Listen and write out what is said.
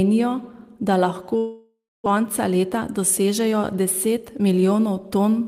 Menijo, da lahko konca leta dosežejo deset milijonov ton